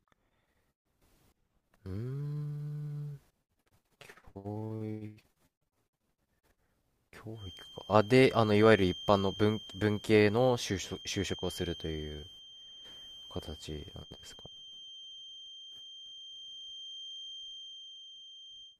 うーん、教育、教育か。あ、で、あの、いわゆる一般の文、文系の就職、就職をするという形なんですか